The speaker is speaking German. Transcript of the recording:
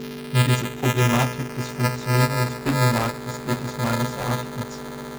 Um diese Problematik des Funktionieren des Binnenmarktes geht es meines Erachtens.